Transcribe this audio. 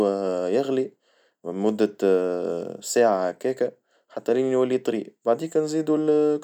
يغلي مدة ساعة هكاك حتى لين يولي يطري بعديكا نزيدو الكسكسي.